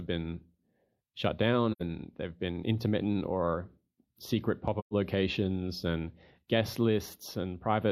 been shut down and they've been intermittent or secret pop locations and guest lists and private